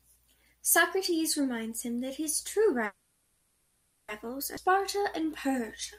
Socrates reminds him that his true rivals are Sparta and Persia.